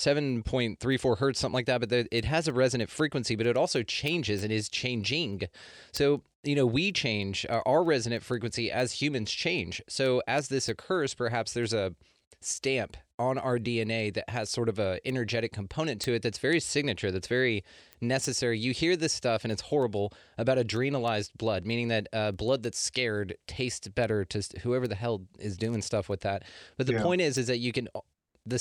seven point three four hertz, something like that. But the, it has a resonant frequency, but it also changes and is changing. So you know we change uh, our resonant frequency as humans change. So as this occurs, perhaps there's a stamp on our DNA that has sort of a energetic component to it that's very signature, that's very necessary. You hear this stuff and it's horrible about adrenalized blood, meaning that uh, blood that's scared tastes better to whoever the hell is doing stuff with that. But the yeah. point is, is that you can uh, the